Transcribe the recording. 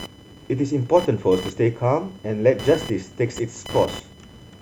it is important for us to stay calm and let justice takes its course